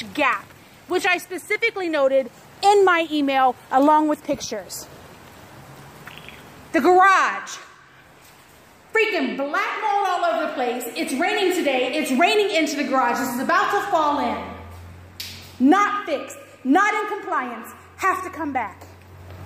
gap, which I specifically noted in my email along with pictures. The garage. Freaking black mold all over the place. It's raining today. It's raining into the garage. This is about to fall in. Not fixed. Not in compliance. Have to come back.